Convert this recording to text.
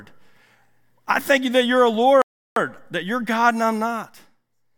I thank you that you're a Lord, that you're God and I'm not.